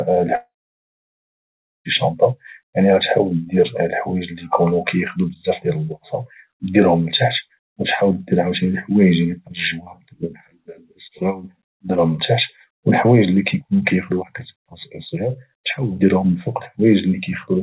الحوايج شنطه يعني غادي تحاول دير ديال الحوايج اللي كاياخذوا بزاف ديال البلاصه نديرهم لتحت وتحاول تدير عاوتاني الحوايج بحال الجواكت ولا بحال السراول ديرهم لتحت والحوايج اللي كايكونوا كياخذ واحد ليسباس صغير تحاول تديرهم من فوق الحوايج اللي كاياخذوا